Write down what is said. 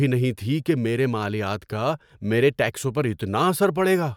ہی نہیں تھی کہ میرے مالیات کا میرے ٹیکسوں پر اتنا اثر پڑے گا۔